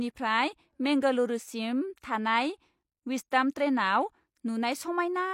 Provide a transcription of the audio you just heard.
मेंगलुरुसिम थानाय विस्टाड'म ट्रेनआव नुनाय समायना